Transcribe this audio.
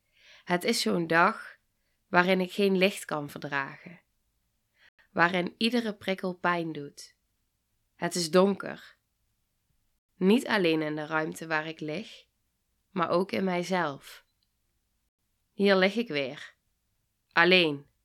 Het is zo'n dag waarin ik geen licht kan verdragen. Waarin iedere prikkel pijn doet. Het is donker. Niet alleen in de ruimte waar ik lig, maar ook in mijzelf. Hier lig ik weer. Alleen